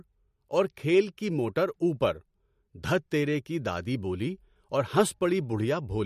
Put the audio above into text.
اور کھیل کی موٹر اوپر دَھت تیرے کی دادی بولی اور ہنس پڑی بڑھیا بھولی